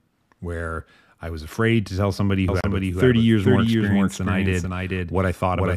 Where I was afraid to tell somebody who had about 30 years more experience than I did what I thought about